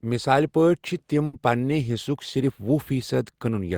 مثال پٲٹھۍ چھِ تِم پنِٛنہِ حصُک صرف وہ فیٖصد کٕنُن